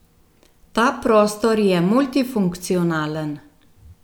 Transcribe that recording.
Ta prostor je multifunkcionalen.